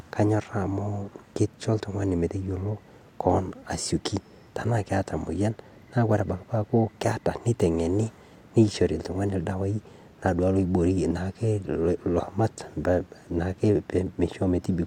Kanyorr nanu amu keicho iltungani meteyiolo keon asioki tanaa keeta moyian. Naa kore abaki tenaaku keeta neitengeni, neishori iltungani ildawai naa duake loiboorie naake iloomat naake meisho metibiko